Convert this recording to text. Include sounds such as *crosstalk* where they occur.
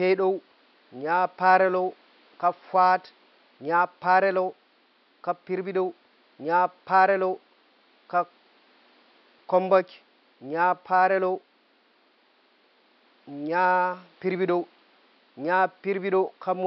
fɛɛɗow nyapharelow ka faat nyapharelow ka phirɓiɗow nyapharelow ka khumɓhuk nyapharelow nya phiirɓiɗow nyaphirɓiɗow ka mhenni nya phirɓiɗow ka peɛlow nyaphirɓiɗow ka faat nyaphirɓiɗow ka pharelɛw nya phirɓiɗɛw ka *hesitation* nyaphirɓiɗow ka khumɓhuk nya-khumbuk nyakhumɓhuk ka mhonni nya khumbuk ka pɛɛdow nyakhumbuk ka ɓhunum nya khumbuk ka peɛlow nyakhumbhuk ka faat nyakhumbhuk ka phirɓiɗow nya khumbhuk *hesitation* nya khumbhuk ka khumbhuk nya khumbhyk *hesitation* nya khumbhuk nya ghig